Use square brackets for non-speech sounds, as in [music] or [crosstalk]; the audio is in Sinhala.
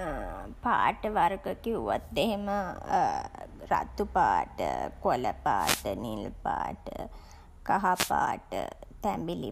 [hesitation] පාට වර්ග කිව්වොත් එහෙම [hesitation] රතු පාට, කොළ පාට, නිල් පාට, කහ පාට, තැඹිලි